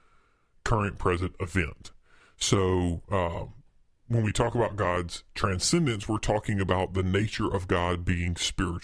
current present event. So uh, when we talk about God's transcendence, we're talking about the nature of God being spiritual,